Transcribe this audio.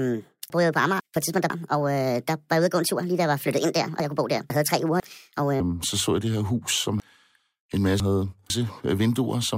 på et tidspunkt, der boede jeg ude på Amager, og øh, der var jeg ude at gå en tur, lige da jeg var flyttet ind der, og havde tre uger, jeg kunne bo der. Og øh, så så jeg det her hus, som havde en masse øh, vinduer, som